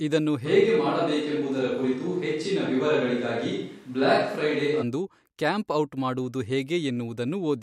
ಇದನ್ನು ಹೇಗೆ ಮಾಡಬೇಕೆಂಬುದರ ಕುರಿತು ಹೆಚ್ಚಿನ ವಿವರಗಳಿಗಾಗಿ ಬ್ಲ್ಯಾಕ್ ಫ್ರೈಡೇ ಅಂದು ಕ್ಯಾಂಪ್ ಔಟ್ ಮಾಡುವುದು ಹೇಗೆ ಎನ್ನುವುದನ್ನು